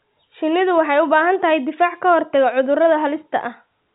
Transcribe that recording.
Shinnidu waxay u baahan tahay difaac ka hortagga cudurrada halista ah.